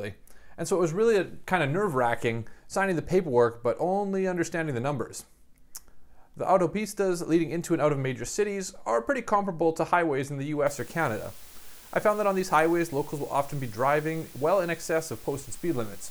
really. And so it was really a, kind of nerve wracking signing the paperwork, but only understanding the numbers. The autopistas leading into and out of major cities are pretty comparable to highways in the US or Canada. I found that on these highways, locals will often be driving well in excess of posted speed limits.